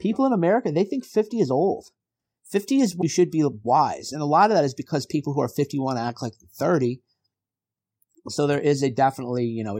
People in America, they think 50 is old. 50 is you should be wise. And a lot of that is because people who are 51 act like 30. So there is a definitely, you know, a